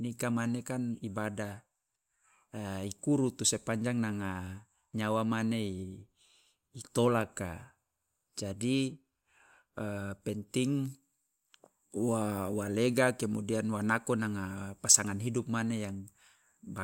nika mane kan ibadah, i kurutu sepanjang nanga nyawa mane i i tolaka, jadi penting wa wa lega kemudian wa nako nanga pasangan hidup mane yang